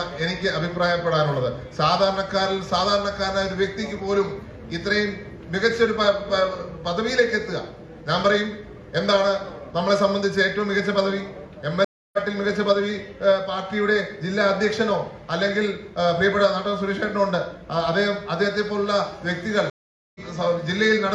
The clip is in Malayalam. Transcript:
എനിക്ക് അഭിപ്രായപ്പെടാനുള്ളത് സാധാരണക്കാരിൽ സാധാരണക്കാരനായ ഒരു വ്യക്തിക്ക് പോലും ഇത്രയും മികച്ചൊരു പദവിയിലേക്ക് എത്തുക ഞാൻ പറയും എന്താണ് നമ്മളെ സംബന്ധിച്ച് ഏറ്റവും മികച്ച പദവി എം കാട്ടിൽ മികച്ച പദവി പാർട്ടിയുടെ ജില്ലാ അധ്യക്ഷനോ അല്ലെങ്കിൽ പ്രിയപ്പെട്ട നാട്ടോ സുരേഷേട്ടനോ ഉണ്ട് അദ്ദേഹം അദ്ദേഹത്തെ പോലുള്ള വ്യക്തികൾ ജില്ലയിൽ